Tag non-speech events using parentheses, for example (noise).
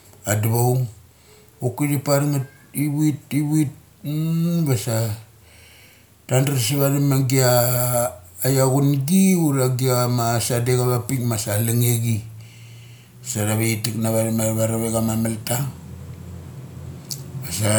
Aduchoung choki thi parngeth ivit, ivit (hesitation) vasa tan drum suva thum agia achiaungi ura nama gia sade cha ava pik masa chama langne chi sav tha ve thi tekna nani athova rovek ama malta (noise) vass tha